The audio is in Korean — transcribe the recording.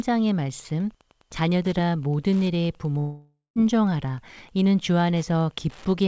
3장의 말씀 자녀들아 모든 일에 부모에게 순종하라 이는 주 안에서 기쁘게